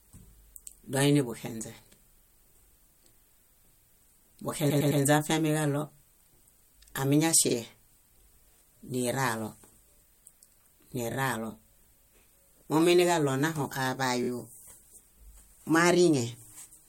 doiniḃuxenźe, doiniḃuxenźe afiamiġaɭo amiñaŝe niralo. Mominiġaɭo onaho aḃayu mariŋe,